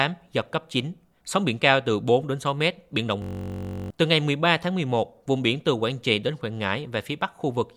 8, giật cấp 9. Sóng biển cao từ 4 đến 6 mét, biển động Từ ngày 13 tháng 11, vùng biển từ Quảng Trị đến Quảng Ngãi về phía bắc khu vực